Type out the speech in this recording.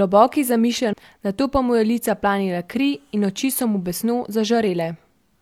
globoki zamišljenosti nato pa mu je v lica planila kri in oči so mu besno zažarele.